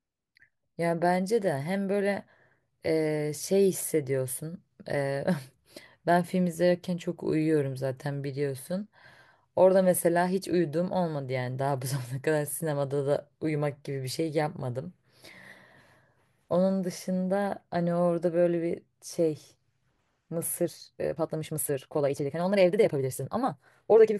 Ya bence de hem böyle e, şey hissediyorsun. E, ben film izlerken çok uyuyorum zaten biliyorsun. Orada mesela hiç uyuduğum olmadı yani daha bu zamana kadar sinemada da uyumak gibi bir şey yapmadım. Onun dışında hani orada böyle bir şey Mısır, e, patlamış mısır, kola, içecek. Hani onları evde de yapabilirsin ama oradaki bir